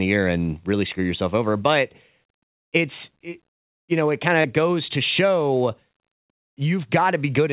the year and really screw yourself over. But it's, it, you know, it kind of goes to show you've got to be good